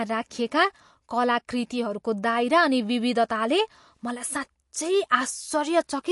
राखिएका कलाकृतिहरूको दायरा अनि विविधताले मलाई साँच्चै आश्चर्यचकित